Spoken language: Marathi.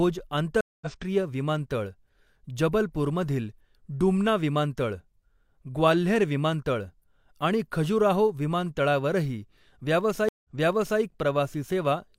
भोज आंतरराष्ट्रीय विमानतळ, जबलपूरमधील डुमना विमानतळ, ग्वाल्हेर विमानतळ आणि खजुराहो विमानतळावरही व्यावसायिक प्रवासी सेवा